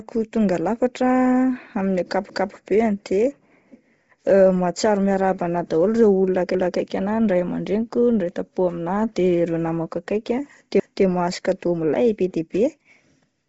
tonga lafatra amin'ny akapobeany de mahatsiaro miarahaba ahy daholo ny olona akaiky anahy ny ray aman-dreniko ny iray tampo aminahy dia ireo namako akaiky ah, de mahazo kadô milay be dia de,